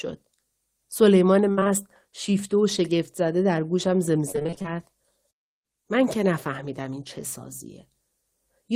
شد. سلیمان مست شیفته و شگفت زده در گوشم زمزمه کرد. من که نفهمیدم این چه سازیه.